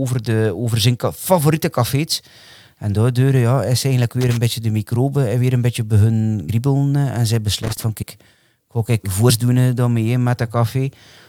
over, de, over zijn favoriete cafés. En daardoor ja, is eigenlijk weer een beetje de microben weer een beetje bij hun kriebelen. En zij beslist van kijk, ik ik voors doen dan mee met de café.